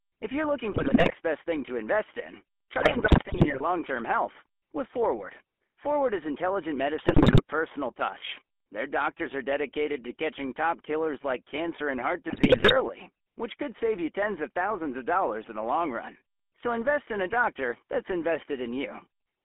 If you're looking for the next best thing to invest in, try investing in your long term health with Forward. Forward is intelligent medicine with a personal touch. Their doctors are dedicated to catching top killers like cancer and heart disease early, which could save you tens of thousands of dollars in the long run. So invest in a doctor that's invested in you.